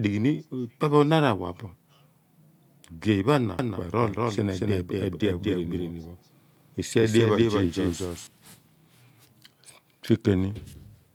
difhi ni lpe pho na rawa no lgey pho a na erool li sien a de pho esia dien pho a zisos